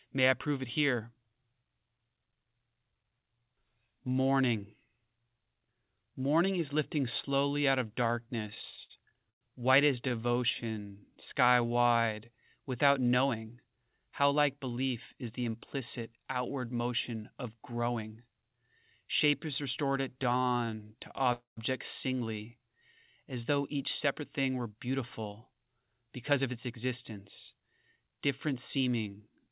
May I prove it here. Morning. Morning is lifting slowly out of darkness, white as devotion, sky wide, without knowing. How like belief is the implicit outward motion of growing. Shape is restored at dawn to objects singly, as though each separate thing were beautiful because of its existence, different seeming